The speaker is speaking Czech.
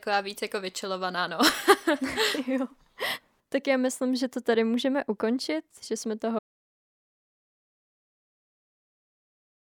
taková víc jako vyčilovaná, no. jo. Tak já myslím, že to tady můžeme ukončit, že jsme toho si